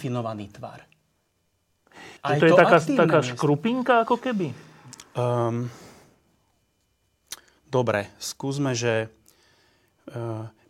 definovaný tvar. A to, to je taká, taká škrupinka ako keby? Um, dobre, skúsme, že uh,